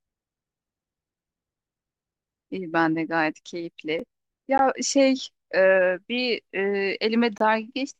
İyi, ben de gayet keyifli. Ya şey, e, bir e, elime dergi geçti